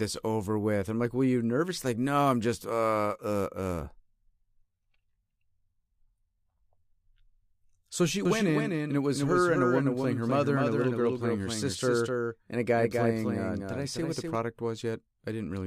this over with. I'm like, Were you nervous? Like, no, I'm just, uh, uh, uh. So she went in, and it was her and a woman playing her mother, and a little girl playing her sister, and a guy playing. Uh, did I say what the product was yet? I didn't really